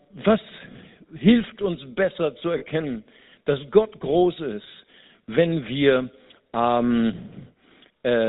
was hilft uns besser zu erkennen, dass Gott groß ist, wenn wir ähm, äh,